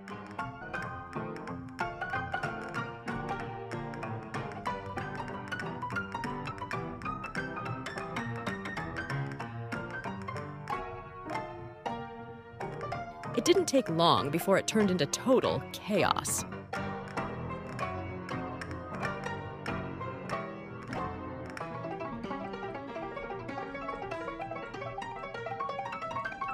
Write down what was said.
It didn't take long before it turned into total chaos.